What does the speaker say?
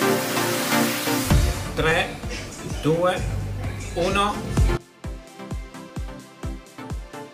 due, uno.